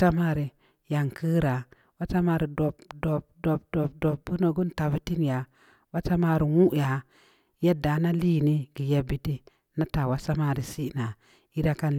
chamba rii yan keuuraa, wad chamba rii dob-dob-dob beuno gu ntabbitin ya, wad chamba rii nwu yaa, yedda nda liin dii, geu yebbid deu, nda taa wad chamba rii sii naa, ii daa kan